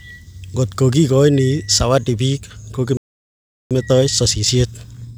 Ngotko kikoini zawadi piik ko kimetoi sasaishet